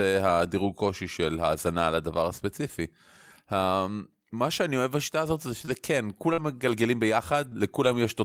הדירוג קושי של האזנה לדבר הספציפי. אמ, מה שאני אוהב בשיטה הזאת זה שזה כן, כולם מגלגלים ביחד, לכולם יש